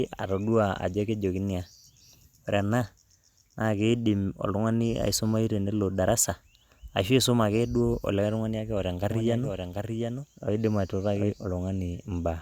atodua ajo kejokini aa. Ore ena naake idim oltung'ani aisumayu tenelo darasa ashu isum akeduo olikai tung'ani ake oata enkariano odim atuutaki oltung'ani mbaa.